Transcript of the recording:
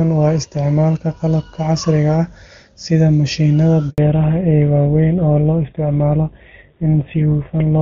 waa isticmaalka qalabka casriga ah sida mashiinnada beeraha ee waaweyn oo loo isticmaalo in si hufan loo